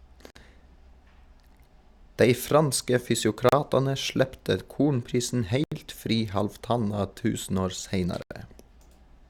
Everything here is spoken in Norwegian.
Dei franske fysiokratane slepte kornprisen heilt fri halvtanna tusenår seinare.